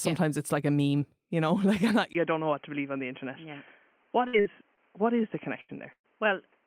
sometimes yeah. it's like a meme you know, like i not, you don't know what to believe on the internet. Yeah. What is what is the connection there? Well,